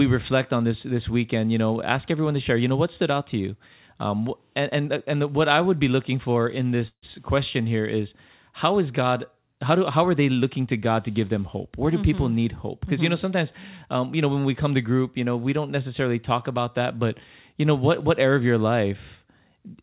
reflect on this this weekend, you know, ask everyone to share. You know, what stood out to you, um, and and and the, what I would be looking for in this question here is, how is God how do how are they looking to God to give them hope? Where do mm-hmm. people need hope? Because mm-hmm. you know mm-hmm. sometimes, um, you know when we come to group, you know we don't necessarily talk about that, but you know what what area of your life